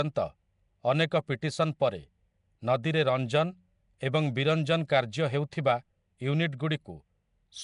ଅନେକ ପିଟିସନ୍‌ ପରେ, ନଦୀରେ ରଞ୍ଜନ ଏବଂ ବିରଞ୍ଜନ କାର୍ଯ୍ୟ ହେଉଥିବା ୟୁନିଟଗୁଡ଼ିକୁ